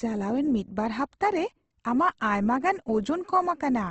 ᱪᱟᱞᱟᱣᱮᱱ ᱢᱤᱫ ᱵᱟᱨ ᱦᱟᱯᱛᱟ ᱨᱮ ᱟᱢᱟᱜ ᱟᱭᱢᱟᱜᱟᱱ ᱳᱡᱚᱱ ᱠᱚᱢ ᱟᱠᱟᱱᱟ !